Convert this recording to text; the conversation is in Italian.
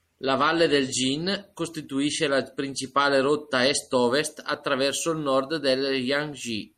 La valle del Jin costituisce la principale rotta est-ovest attraverso il nord del Jiangxi.